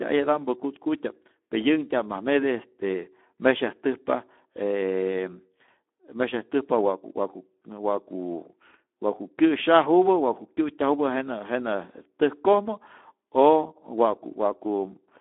eyata'mpä ku'tkutya'p, pe yänhtya'majmete este mesyajtäjpa ee mesyajtäjpa wa'ku wa'ku wa'ku wa'ku kyä'syajupä wa'ku kyu'tyajupä jenä jenä täjkojmä o wa'ku wa'ku